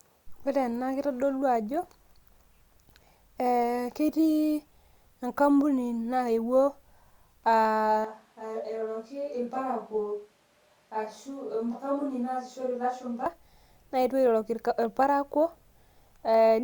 ore ena kitodolu ajo ketii, enkampuni nayewuo ilaparkuo. ashu enkampuni naasishore ilashumpa, naayetuo airoroki irparakuo.